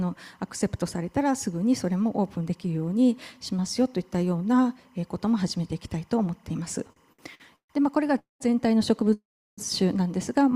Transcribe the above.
のアクセプトされたらすぐにそれもオープンできるようにしますよといったようなことも始めていきたいと思っています。で、まあ、これが全体の植物種なんですが、ま